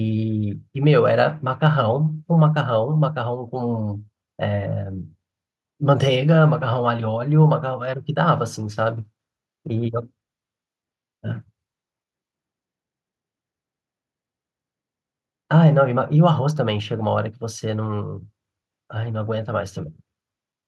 E, e meu, era macarrão, um macarrão, um macarrão com eh, manteiga, macarrão alho e óleo, macarrão, era o que dava, assim, sabe? E, eu- ai, não, e, ma- e o arroz também, chega uma hora que você não, ai, não aguenta mais também.